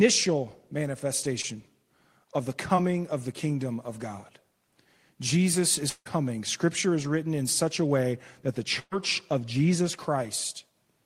initial manifestation of the coming of the kingdom of God. Jesus is coming. Scripture is written in such a way that the church of Jesus Christ